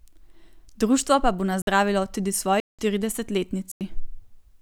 Društvo pa bo nazdravilo tudi svoji štiridesetletnici.